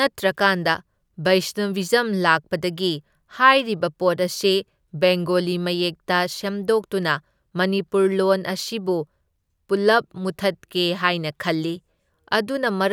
ꯅꯠꯇ꯭ꯔꯀꯥꯟꯗ ꯕꯩꯁꯅꯕꯤꯖꯝ ꯂꯥꯛꯄꯗꯒꯤ ꯍꯥꯏꯔꯤꯕ ꯄꯣꯠ ꯑꯁꯤ ꯕꯦꯡꯒꯣꯂꯤ ꯃꯌꯦꯛꯇ ꯁꯦꯝꯗꯣꯛꯇꯨꯅ ꯃꯅꯤꯄꯨꯔ ꯂꯣꯟ ꯑꯁꯤꯕꯨ ꯄꯨꯜꯂꯞ ꯃꯨꯊꯠꯀꯦ ꯍꯥꯏꯅ ꯈꯜꯂꯤ, ꯑꯗꯨꯅ ꯃꯔꯝ